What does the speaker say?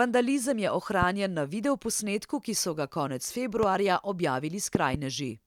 Vandalizem je ohranjen na video posnetku, ki so ga konec februarja objavili skrajneži.